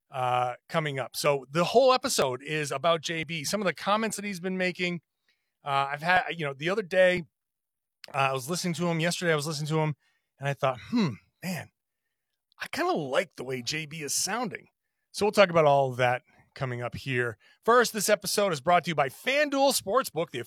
uh, coming up. So the whole episode is about JB. Some of the comments that he's been making. Uh, I've had you know the other day uh, I was listening to him yesterday. I was listening to him, and I thought, hmm, man, I kind of like the way JB is sounding. So we'll talk about all of that coming up here. First, this episode is brought to you by FanDuel Sportsbook, the